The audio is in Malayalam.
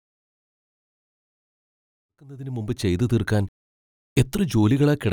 ദിവസത്തിനുള്ളിൽ സ്റ്റോർ തുറക്കുന്നതിന് മുമ്പ് ചെയ്തു തീർക്കാൻ എത്ര ജോലികളാ